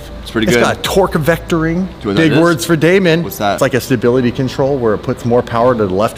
It's pretty it's good. It's got torque vectoring, big words for Damon. What's that? It's like a stability control where it puts more power to the left